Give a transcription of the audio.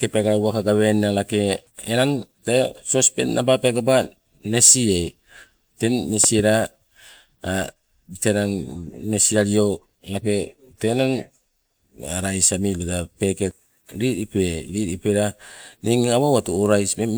uwaka gaweaingna lake enang tee sospeng naba peekaba nesieai, teng nesiela tee enang nesialo lake tee enang rais ami loida peket lilipeai, lilipela nii eng awa owatu o rais